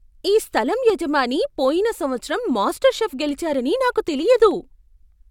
ఈ స్థలం యజమాని పోయిన సంవత్సరం మాస్టర్ షెఫ్ గెలిచారని నాకు తెలియదు!